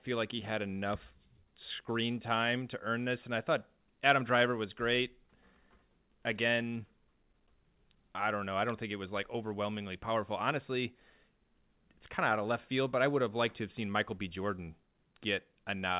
feel like he had enough screen time to earn this. And I thought Adam Driver was great again, I don't know. I don't think it was like overwhelmingly powerful. Honestly, it's kind of out of left field, but I would have liked to have seen Michael B. Jordan get a nod